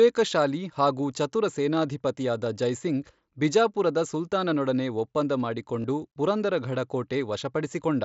ವಿವೇಕಶಾಲಿ ಹಾಗೂ ಚತುರ ಸೇನಾಧಿಪತಿಯಾದ ಜೈಸಿಂಗ್ ಬಿಜಾಪುರದ ಸುಲ್ತಾನನೊಡನೆ ಒಪ್ಪಂದ ಮಾಡಿಕೊಂಡು ಪುರಂದರಘಡಕೋಟೆ ವಶಪಡಿಸಿಕೊಂಡ.